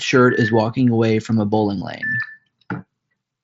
shirt is walking away from a bowling lane.